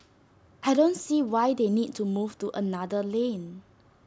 I don't see why they need to move to another lane